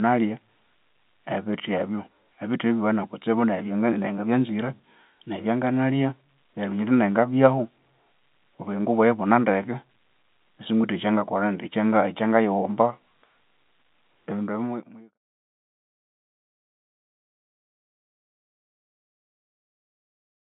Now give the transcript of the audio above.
iwanganalya ebithi ebyo. Ebithi ebyo byuwene kutsibu nayinga nayingabyanzire nayi byanganalya eriminya nayi indi ngabyahu obuyingu bwayi ibune ndeke singwithe ekyangakola indi ekyangaghiwomba. Ebindu ebyo muyikambire byakutsibu, esyonyama esyo musilweku.